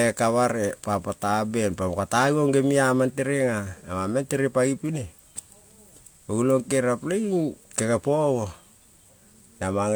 kavare papa ta ben pamo kata givong gemi amang tereng-a, na mang meng tereng pang ipine ulong keria pele-ing kenge pomo